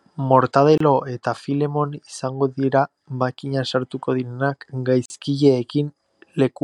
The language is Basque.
Mortadelo eta Filemon izango dira makinan sartuko direnak gaizkileekin